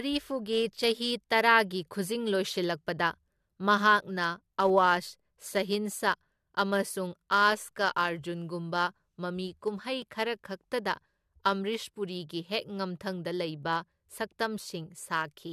ꯃꯔꯤꯐꯨꯒꯤ ꯆꯍꯤ ꯇꯔꯥꯒꯤ ꯈꯨꯖꯤꯡ ꯂꯣꯢꯁꯤꯜꯂꯛꯄꯗ, ꯃꯍꯥꯛꯅ ꯑꯋꯥꯖ, ꯁꯍꯤꯟꯁꯥ ꯑꯃꯁꯨꯡ ꯑꯥꯖ ꯀꯥ ꯑꯔꯖꯨꯟꯒꯨꯝꯕ ꯃꯃꯤꯀꯨꯝꯍꯩ ꯈꯔꯈꯛꯇꯗ ꯑꯝꯔꯤꯁ ꯄꯨꯔꯤꯒꯤ ꯍꯦꯛ ꯉꯝꯊꯪꯗ ꯂꯩꯕ ꯁꯛꯇꯝꯁꯤꯡ ꯁꯥꯈꯤ꯫